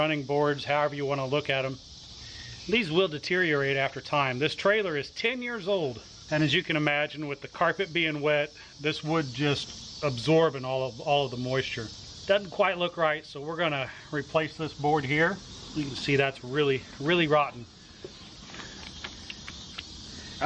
running boards, however you want to look at them, these will deteriorate after time. This trailer is 10 years old. And as you can imagine, with the carpet being wet, this would just absorbing all of all of the moisture. Doesn't quite look right, so we're gonna replace this board here. You can see that's really, really rotten. I